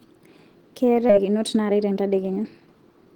keetae nkitoduakinot naatae te ntadekenya